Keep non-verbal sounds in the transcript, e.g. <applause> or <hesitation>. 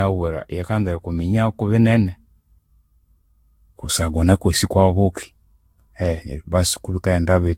inayabwira oyukanza erikuminyaku binene, kusangwa anakwasi kwabuke. <hesitation> Basi kubikaghenda bithya.